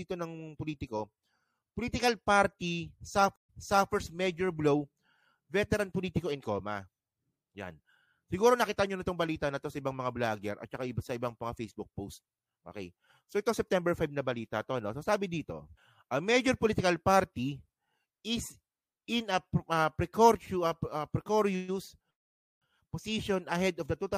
dito ng politiko, political party suffers major blow, veteran politiko in coma. Yan. Siguro nakita nyo na itong balita na to sa ibang mga vlogger at saka sa ibang mga Facebook post. Okay. So ito September 5 na balita to. No? So sabi dito, a major political party is in a ah, uh, precarious, uh, precarious position ahead of the